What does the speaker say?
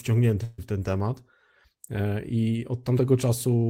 wciągnięty ten temat. I od tamtego czasu